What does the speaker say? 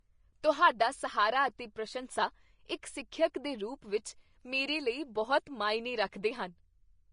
ਤੁਹਾਡਾ ਸਹਾਰਾ ਅਤੇ ਪ੍ਰਸ਼ੰਸਾ ਇੱਕ ਸਿੱਖਿਅਕ ਦੇ ਰੂਪ ਵਿੱਚ ਮੇਰੇ ਲਈ ਬਹੁਤ ਮਾਇਨੇ ਰੱਖਦੇ ਹਨ।